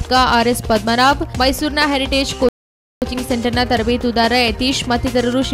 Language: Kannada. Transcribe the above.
ಆರ್ಎಸ್ ಪದ್ಮನಾಭ್ ಮೈಸೂರಿನ ಹೆರಿಟೇಜ್ ಕೋಚಿಂಗ್ ಸೆಂಟರ್ನ ತರಬೇತುದಾರ ಯತೀಶ್ ಮತ್ತಿತರರು